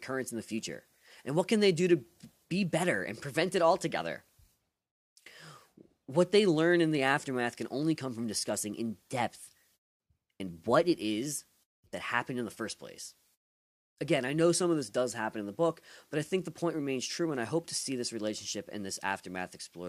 reoccurrence in the future, and what can they do to be better and prevent it altogether. What they learn in the aftermath can only come from discussing in depth and what it is that happened in the first place. Again, I know some of this does happen in the book, but I think the point remains true, and I hope to see this relationship and this aftermath explored